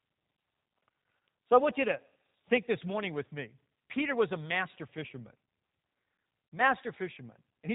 So I want you to think this morning with me. Peter was a master fisherman, master fisherman. And he's